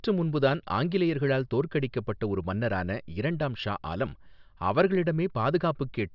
முன்புதான் ஆங்கிலேயர்களால் தோற்கடிக்கப்பட்ட ஒரு மன்னரான இரண்டாம் ஷா ஆலம், அவர்களிடமே பாதுகாப்புக் கேட்டு